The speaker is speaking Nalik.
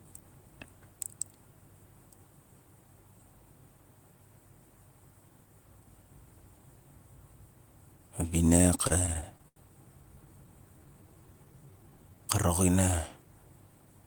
a bina ka- ka roxin a